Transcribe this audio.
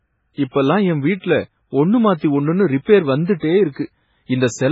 இப்பலாம் என் வீட்டுல ஒன்னு மாத்தி ஒன்னுன்னு ரிப்பேர் வந்ததுட்டே இருக்கு, இந்த